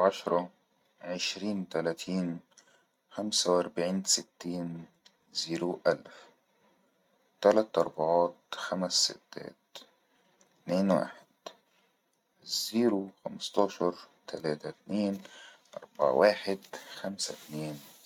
عشرة عشرين تلاتين خمسة واربعين ستين زيرو الف تلات اربعات خمس ستات اتنين واحد زيرو خمستاشر تلاته اتنين اربعه واحد خمسه اتنين